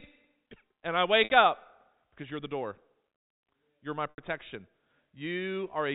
and I wake up because you're the door. You're my protection. You are a